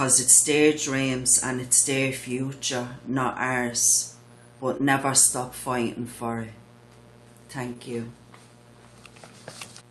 because it's their dreams and it's their future, not ours. But never stop fighting for it. Thank you.